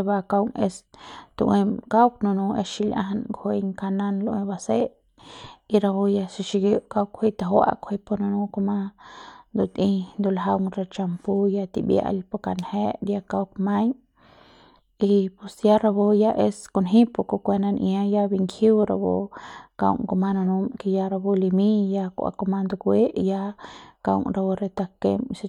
ba kaung es tu'uem kauk nunu xil'iajan nguejeiñ kanan lu'ui baseik y rapu ya se xikiu kauk kujui tajua'a kujui pu nunu kuma nduljau re champoo ya tibia'al pu kanjet ya kauk maiñ y pus ya rapu ya es kunji pu kukue nan'ia ya bingjiu rapu kaung kuma nunum ke ya rapu limiñ ya kua kuma ndukue y ya kaung rapu re takem se